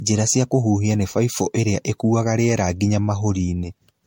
Njĩra cia kũhuhia nĩ baibũ iria ikuaga riera rĩa rĩera ginya mahũriinĩ.